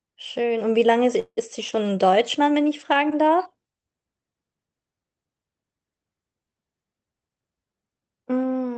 Schön. Und wie lange ist sie schon in Deutschland, wenn ich fragen darf? Hm,